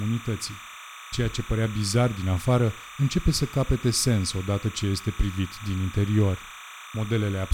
comunității. Ceea ce părea bizar din afară începe să capete sens odată ce este privit din interior. Modelele